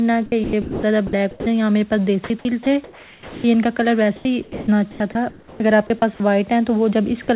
भूनना कि ये बहुत ज़्यादा ब्लैक हो जाए यहाँ मेरे पास देसी तिल थे इसलिए इनका कलर वैसे ही इतना अच्छा था अगर आपके पास वाइट हैं तो वो जब इस